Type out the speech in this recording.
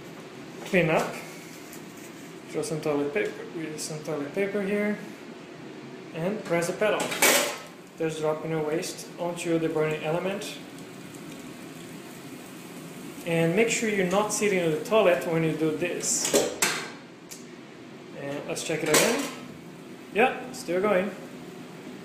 Clean up. Throw some toilet paper, need some toilet paper here. And press the pedal. Just dropping your waste onto the burning element. And make sure you're not sitting on the toilet when you do this. And let's check it again. Yeah, still going.